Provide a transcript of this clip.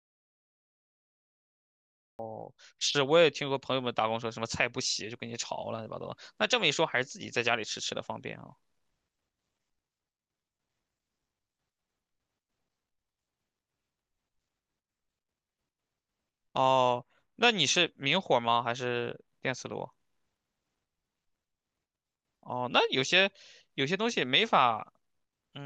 哦，是，我也听说朋友们打工说什么菜不洗就跟你吵了，乱七八糟的那这么一说，还是自己在家里吃吃的方便啊。哦，那你是明火吗？还是电磁炉？哦，那有些有些东西没法，